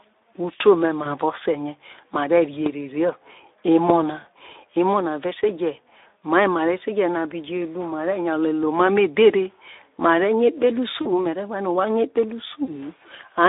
u te ome ma vo̱ o̱se̱ rie ma re ria erere o̱ emo na emo na te je̱ mia ma re te je lu mare̱ nya lele omamo edhere ma re nya ekpele usuhu me̱re̱ ria no̱ wha nya ekpele usuhu wha